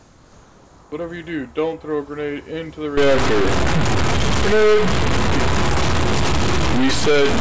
Whatever you do, don't throw a grenade into the reactor. grenade! We said